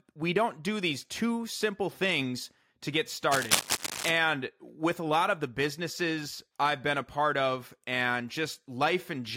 we don't do these two simple things to get started. And with a lot of the businesses I've been a part of and just life in